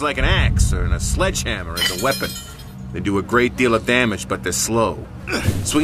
like an axe or a sledgehammer as a weapon. They do a great deal of damage, but they're slow. Swinging